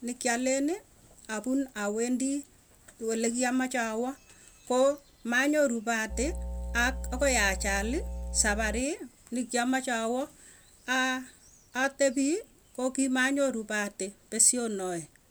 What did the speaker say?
nekialen apun, awendii olekiamache awoo koo manyoru bahati. Akoi achal saparii nekiamachee awoo aa atepii. Ko kimanyoru pahati pesyonoe.